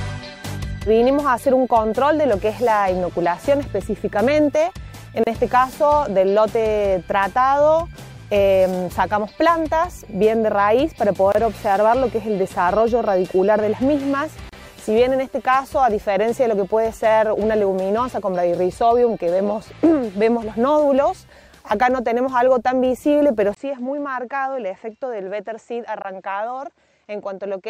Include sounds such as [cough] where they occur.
Vinimos a hacer un control de lo que es la inoculación específicamente, en este caso del lote tratado Em, sacamos plantas bien de raíz para poder observar lo que es el desarrollo radicular de las mismas. Si bien en este caso, a diferencia de lo que puede ser una leguminosa con Bradyrhizobium que vemos, [clears throat] vemos los nódulos, acá no tenemos algo tan visible, pero sí es muy marcado el efecto del better seed arrancador en cuanto a lo que